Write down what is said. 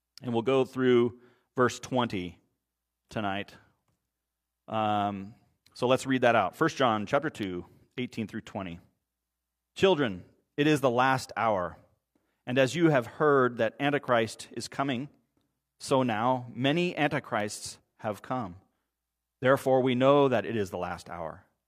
and we'll go through verse 20 tonight. Um, so let's read that out. 1 John chapter 2, 18 through 20. Children, it is the last hour. And as you have heard that Antichrist is coming, so now many Antichrists have come. Therefore, we know that it is the last hour.